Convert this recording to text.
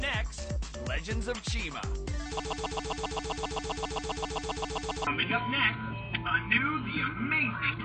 next, Legends of Chima up next, a new The Amazing